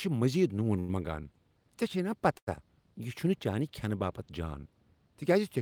مزید نوٗن منگان ! ژے٘ چھیہ پتاہ یہِ چھُنہٕ چانہِ كھینہٕ باپت جان تکیاز ژےٚ